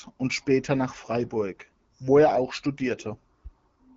und später nach Freiburg, wo er auch studierte.